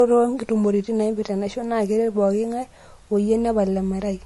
oo ntumoritin naipirta enaisho naa keret pooking'ae oyie nepal emerai.